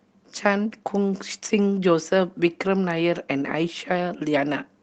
Chan Khun Sing Joseph Vikram Nair and Aisyah Lyana